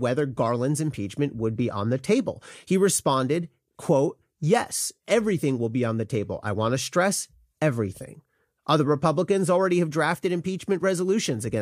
whether Garland's impeachment would be on the table. He responded, quote, Yes, everything will be on the table. I want to stress everything. Other Republicans already have drafted impeachment resolutions against